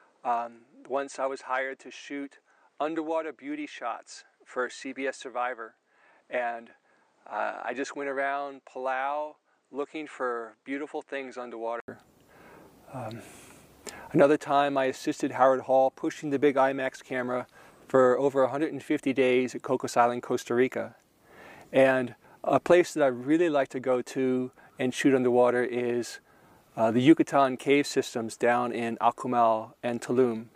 Um, once I was hired to shoot underwater beauty shots for CBS Survivor, and uh, I just went around Palau looking for beautiful things underwater. Um, Another time I assisted Howard Hall pushing the big IMAX camera for over 150 days at Cocos Island, Costa Rica. And a place that I really like to go to and shoot underwater is uh, the Yucatan cave systems down in Akumal and Tulum.